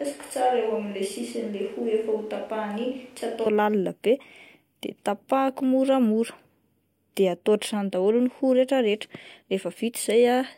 tsara eo amin'le sisin'le hoho efa hotapahina iny, tsy atao lalina be, de tapahako moramora de atao ohatran'izany daholo ny hoho rehetra rehetra ,rehefa vita izay ah